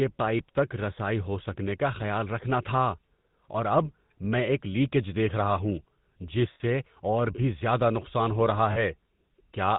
کے پائپ تک رسائی ہو سکنے کا خیال رکھنا تھا اور اب میں ایک لیکیج دیکھ رہا ہوں جس سے اور بھی زیادہ نقصان ہو رہا ہے! کیا